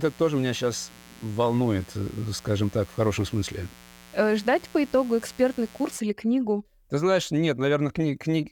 это тоже меня сейчас волнует, э, скажем так, в хорошем смысле. Э, ждать по итогу экспертный курс или книгу? Ты знаешь, нет, наверное, кни- кни-